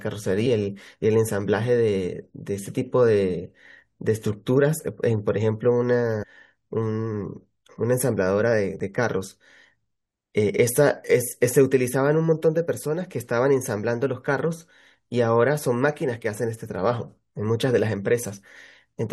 carrocería y el, y el ensamblaje de, de este tipo de, de estructuras, eh, en, por ejemplo, una, un- una ensambladora de, de carros. eh, esta es, es- se utilizaban un montón de personas que estaban ensamblando los carros y ahora son máquinas que hacen este trabajo en muchas de las empresas.